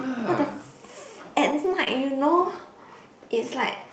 what the f~ at night you know is like